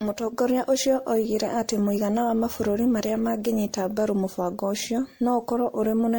Mũtongoria ũcio oigire atĩ mũigana wa mabũrũri marĩa mangĩnyita mbaru mũbango ũcio no ũkorũo ũrĩ mũnene